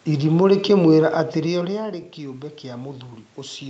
Irimũ rĩkĩmwĩra atĩ rĩo rĩarĩ kĩũmbe kĩa mũthuri ũcio.